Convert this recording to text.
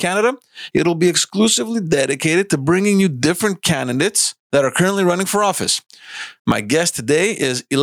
Canada, it'll be exclusively dedicated to bringing you different candidates that are currently running for office. My guest today is